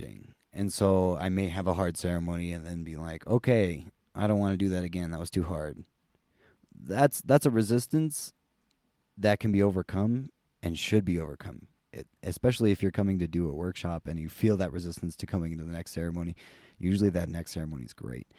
And so I may have a hard ceremony and then be like, okay, I don't want to do that again. That was too hard. That's that's a resistance that can be overcome and should be overcome. It, especially if you're coming to do a workshop and you feel that resistance to coming into the next ceremony, usually that next ceremony is great.